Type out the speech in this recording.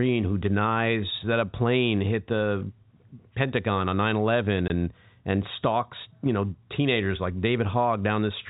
Greene who denies that a plane hit the Pentagon on 9/11 and and stalks, you know, teenagers like David Hogg down the